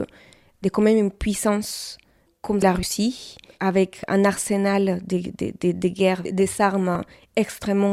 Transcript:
de quand même une puissance comme la Russie, avec un arsenal de, guerres, des armes extrêmement